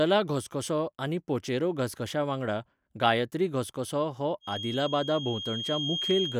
घसघसो आनी पोचेरा घसघश्यांवांगडा, गायत्री घसघसो हो आदिलाबादाभोंवतणच्या मुखेल